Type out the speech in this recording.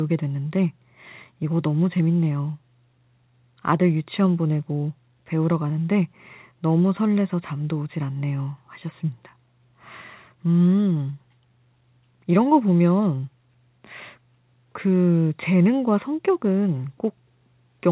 배우게 됐는데 이거 너무 재밌네요. 아들 유치원 보내고 배우러 가는데 너무 설레서 잠도 오질 않네요. 하셨습니다. 음, 이런 거 보면 그 재능과 성격은 꼭